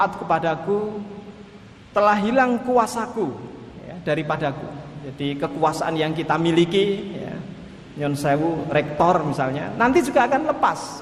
kepadaku, telah hilang kuasaku ya, daripadaku. Jadi kekuasaan yang kita miliki. Ya Nyon Sewu rektor misalnya, nanti juga akan lepas.